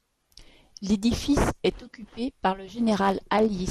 L'édifice est occupé par le général allié